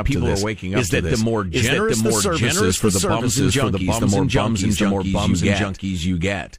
people are waking up to this, is that the more generous the services for the bums and junkies, the more bums and junkies you get.